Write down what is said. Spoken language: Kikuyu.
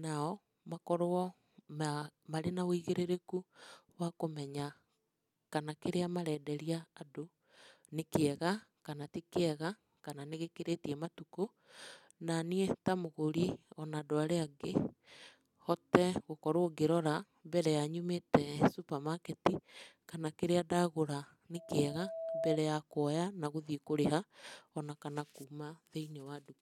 nao makorwo marĩ na ũigĩrĩrĩku wa kũmenya kana kĩrĩa marenderia andũ nĩ kĩega, kana ti kĩega, kana nĩ gĩkĩrĩtie matukũ. Naniĩ ta mũgũri, ona kana andũ arĩa angĩ, hote kũrora mbere ya nyumĩte supermarket kana kĩrĩa ndagũra nĩ kĩega, mbere ya kuoya na gũthiĩ kũrĩha, ona kana kuuma thĩinĩ ya nduka